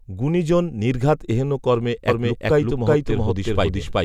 গুণিজন নির্ঘাত এহেন কর্মে এক লুক্কায়িত মহত্ত্বের হদিশ পাইবেন